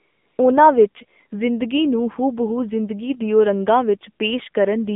ਉਹਨਾਂ ਵਿਚ ਜ਼ਿੰਦਗੀ ਨੂੰ ਹੂਬਹੂ ਜ਼ਿੰਦਗੀ ਦਿਓ ਰੰਗਾਂ ਵਿਚ ਪੇਸ਼ ਕਰਨ ਦੀ